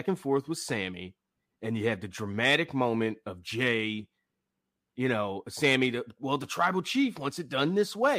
and forth with Sami, and you have the dramatic moment of Jey you know, Sami, well, the tribal chief wants it done this way.